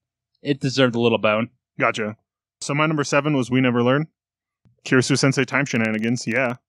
it deserved a little bone. Gotcha. So my number seven was We Never Learn. Kirisu Sensei Time Shenanigans. Yeah,